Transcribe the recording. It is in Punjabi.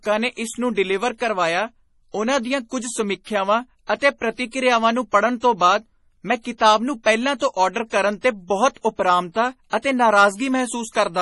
ਨੇ ਇਸ ਨੂੰ ਡਿਲਿਵਰ ਕਰਵਾਇਆ, ਉਨ੍ਹਾਂ ਦੀਆਂ ਕੁੱਝ ਸਮੀਖਿਆਵਾਂ ਅਤੇ ਪ੍ਰਤੀਕਿਰਿਆਵਾਂ ਨੂੰ ਪੜ੍ਹਨ ਤੋਂ ਬਾਅਦ ਮੈਂ ਕਿਤਾਬ ਨੂੰ ਪਹਿਲਾਂ ਤੋਂ ਆਰਡਰ ਕਰਨ 'ਤੇ ਬਹੁਤ ਉਪਰਾਮਤਾ ਅਤੇ ਨਾਰਾਜ਼ਗੀ ਮਹਿਸੂਸ ਕਰਦਾ